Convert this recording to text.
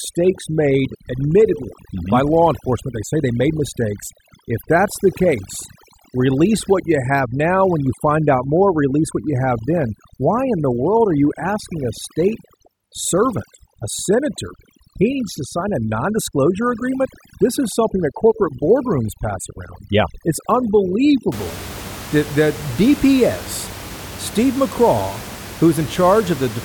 mistakes made, admittedly, mm-hmm. by law enforcement. They say they made mistakes. If that's the case, Release what you have now. When you find out more, release what you have then. Why in the world are you asking a state servant, a senator, he needs to sign a non disclosure agreement. This is something that corporate boardrooms pass around. Yeah. It's unbelievable that, that DPS, Steve McCraw, who is in charge of the